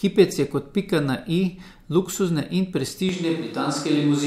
Kipec je kot pika na i luksuzne in prestižne britanske limuzine.